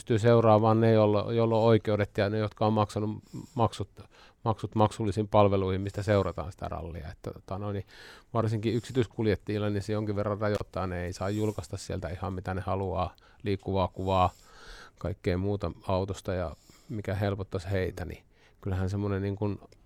pystyy seuraamaan ne, joilla, jollo on oikeudet ja ne, jotka on maksanut maksut, maksut maksullisiin palveluihin, mistä seurataan sitä rallia. Että, tota, no, niin varsinkin yksityiskuljettajilla niin se jonkin verran rajoittaa. Ne ei saa julkaista sieltä ihan mitä ne haluaa, liikkuvaa kuvaa, kaikkea muuta autosta ja mikä helpottaisi heitä, niin kyllähän semmoinen niin kuin,